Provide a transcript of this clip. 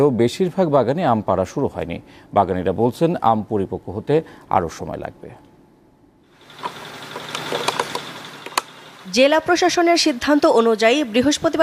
বেশিরভাগ বাগানে আম পাড়া শুরু হয়নি বাগানিরা বলছেন আম পরিপক্ক হতে আরও সময় লাগবে জেলা প্রশাসনের সিদ্ধান্ত অনুযায়ী বৃহস্পতিবার